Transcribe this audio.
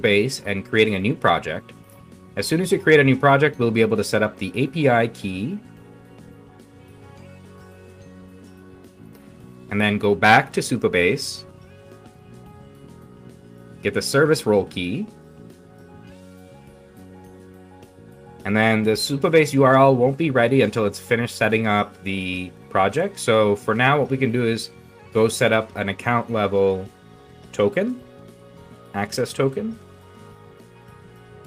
Supabase and creating a new project. As soon as you create a new project, we'll be able to set up the API key and then go back to Supabase, get the service role key, and then the Supabase URL won't be ready until it's finished setting up the project. So for now, what we can do is go set up an account level token, access token,